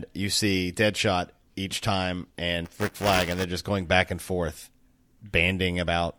you see Deadshot each time and Frick Flag, and they're just going back and forth, banding about